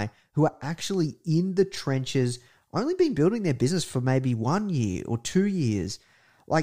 who are actually in the trenches, only been building their business for maybe one year or two years, like